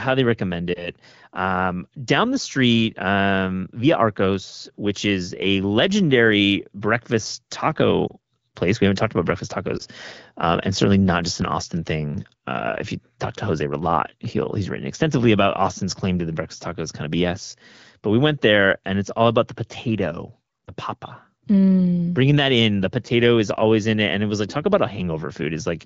highly recommend it. Um, down the street, um, Villa Arcos, which is a legendary breakfast taco place. We haven't talked about breakfast tacos, um, and certainly not just an Austin thing. Uh, if you talk to Jose Ralat, he'll he's written extensively about Austin's claim to the breakfast tacos, kind of BS. But we went there, and it's all about the potato, the papa. Mm. Bringing that in, the potato is always in it, and it was like talk about a hangover food. It's like